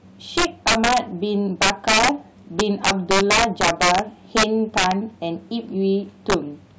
Shaikh Ahmad Bin Bakar Bin Abdullah Jabbar Henn Tan and Ip Yiu Tung